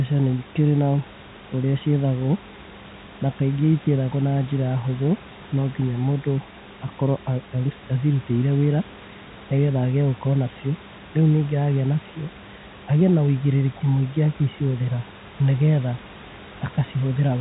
mbeca nĩ ĩkĩrĩ na ũrĩa ciethagwo, na kaingĩ itiethagwo na njĩra hũthũ. Nonginya mũndũ akorwo aciruteire wĩra nĩ getha agĩe gũkorwo nacio. Rĩu ningĩ agĩa nacio, agĩena ũigĩrĩrĩki mũingĩ agĩcihũthĩra nĩ getha agacihũthra